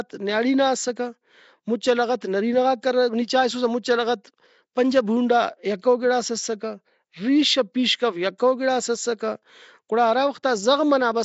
نیاڑی نا اسکہ مُچ ءَ لغت نرینہ غاک کریرہ نی چاہسُسہ مُچ ءَ لغت پنجہ بُونڈا یکہ او گڑاس اسکہ ریش ءَ پیشکو یکہ او گڑاس اسکہ گڑا ہرا وختا زغم ئنا